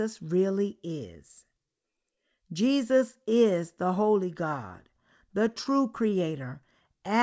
really is. Jesus is the Holy God, the true Creator,